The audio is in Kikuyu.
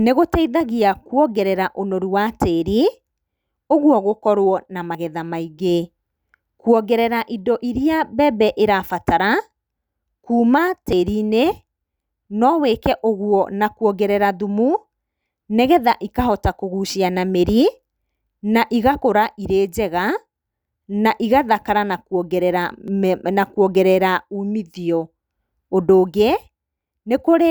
nĩgũteithagĩa kuongerera ũnoru wa tĩri, ũguo gũkorwo na magetha maingĩ. Kuongerera indo irĩa mbembe ĩrabatara, kuuma tĩri-inĩ, no wĩke ũguo na kũongerera thumu, nĩgetha ikahota kũgucia na mĩri, na igakũra irĩ njega, na igathakara kuongerera, na kuongerera umithio. Ũndũ ũngĩ, nĩ kũrĩ